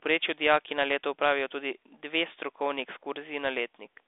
povprečju dijaki na leto opravijo tudi dve strokovni ekskurziji na letnik.